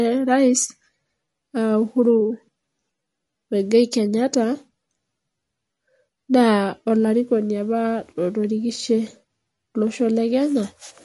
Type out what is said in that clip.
ele rais]moi Gai Kenyatta na olarikino apa otorikishe to losho le Kenya